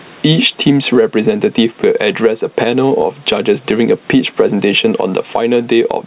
each team's representative will address A panel of judges during A pitch presentation on the final day of